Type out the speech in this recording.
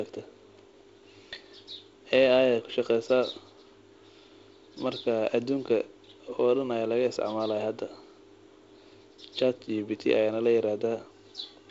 eh AI ay kushaqesaah , marka adunka oo dhan aa lagaisticmalah , Chatgbt aa layirahdaah